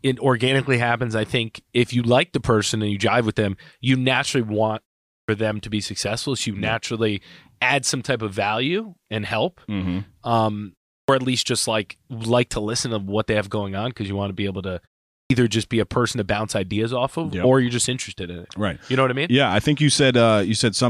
it organically happens. I think if you like the person and you jive with them, you naturally want for them to be successful. So you naturally add some type of value and help, mm-hmm. um, or at least just like like to listen to what they have going on because you want to be able to either just be a person to bounce ideas off of yep. or you're just interested in it right you know what i mean yeah i think you said uh, you said